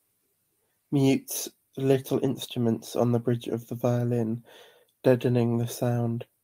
Mutes little instruments on the bridge of the violin, deadening the sound.